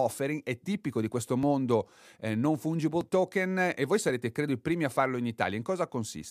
Offering, è tipico di questo mondo eh, non fungible token e voi sarete credo i primi a farlo in Italia. In cosa consiste?